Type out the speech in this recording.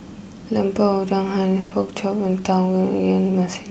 Lemper Udang Hainanese Pork Chop and Tauge Ikan Masin